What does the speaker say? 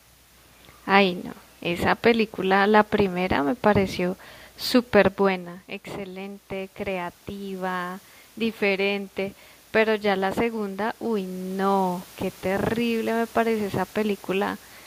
Ay, no, esa película, la primera me pareció súper buena, excelente, creativa, diferente. Pero ya la segunda, uy, no, qué terrible me parece esa película